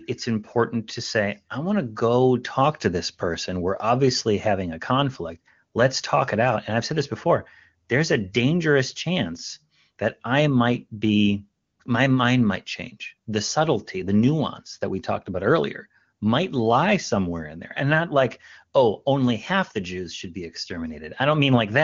it's important to say, I want to go talk to this person. We're obviously having a conflict. Let's talk it out. And I've said this before there's a dangerous chance that I might be, my mind might change. The subtlety, the nuance that we talked about earlier might lie somewhere in there. And not like, oh, only half the Jews should be exterminated. I don't mean like